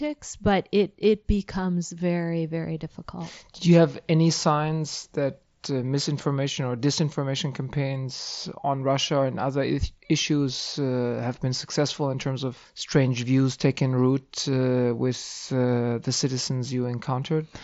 but it, it becomes very, very difficult. Do you have any signs that uh, misinformation or disinformation campaigns on Russia and other I- issues uh, have been successful in terms of strange views taking root uh, with uh, the citizens you encountered?